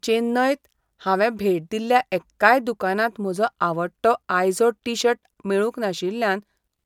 चेन्नयंत हांवें भेट दिल्ल्या एक्काय दुकानांत म्हजो आवडटो आयझोड टीशर्ट मेळूंक नाशिल्ल्यान